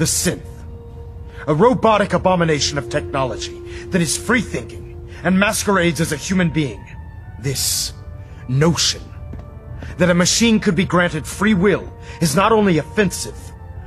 the Synth, a robotic abomination of technology that is free-thinking, and masquerades as a human being. This notion that a machine could be granted free will is not only offensive,